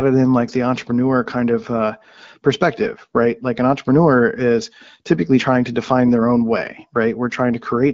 it in like the entrepreneur kind of uh, perspective, right? Like an entrepreneur is typically trying to define their own way, right? We're trying to create